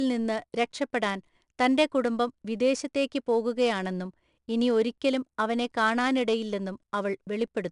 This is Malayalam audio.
നിന്ന് രക്ഷപ്പെടാൻ തന്റെ കുടുംബം വിദേശത്തേക്ക് പോകുകയാണെന്നും ഇനി ഒരിക്കലും അവനെ കാണാനിടയില്ലെന്നും അവൾ വെളിപ്പെടുത്തുന്നു.